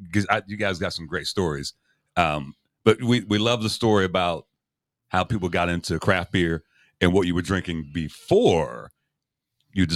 you guys got some great stories. Um, but we we love the story about how people got into craft beer and what you were drinking before you